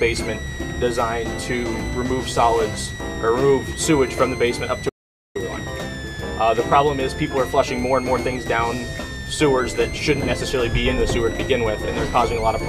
basement designed to remove solids or remove sewage from the basement up to sewer line. Uh, the problem is people are flushing more and more things down sewers that shouldn't necessarily be in the sewer to begin with, and they're causing a lot of